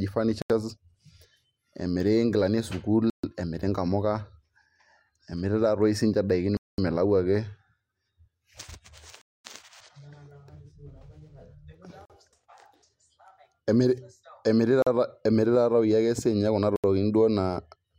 furnitures emiri inamuka, emiri taa doi sii ninche idaikin milau akeemiri sii duo Kuna tokitin naa,